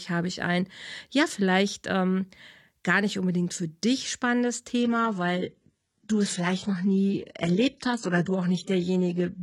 ich, habe ich ein, ja, vielleicht ähm, gar nicht unbedingt für dich spannendes Thema, weil du es vielleicht noch nie erlebt hast oder du auch nicht derjenige